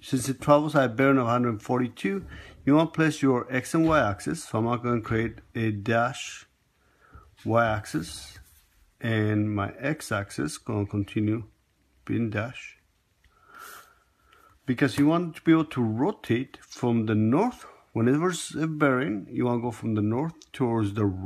since it travels at bearing of 142, you want to place your x and y axis. So I'm not going to create a dash y-axis and my x-axis gonna continue pin dash because you want to be able to rotate from the north whenever it's a bearing you want to go from the north towards the